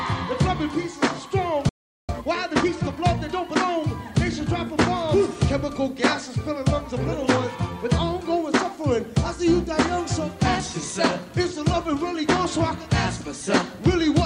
chemical gases filling lungs of little ones with ongoing suffering. I see you die young, so ask yourself, is the loving really gone? So I can ask myself, really what